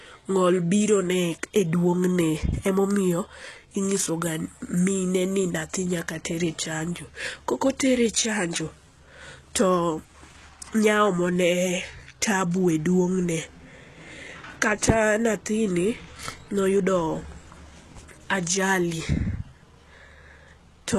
ng'ol biro ne e duong'ne e momiyo ing'iso ga mine ni nathi nyaka ter e chanjo. Koko tere chanjo to nya omone taabu e duong'ne. Kata nathini noyudo ajali to